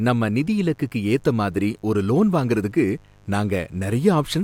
நம்ம நிதி இலக்குக்கு ஏத்த மாதிரி ஒரு லோன் வாங்குறதுக்கு நாங்க நறைய ஆப்ஷன்ஸ்